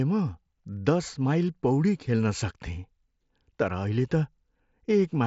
म दस माइल पौडी खेल्न सक्थेँ तर अहिले त एक